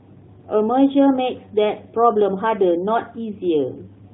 a merger makes that problem harder not easier